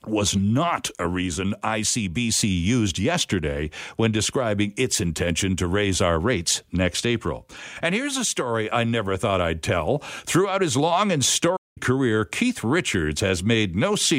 was not a reason ICBC used yesterday when describing its intention to raise our rates next April. And here's a story I never thought I'd tell. Throughout his long and storied career, Keith Richards has made no secret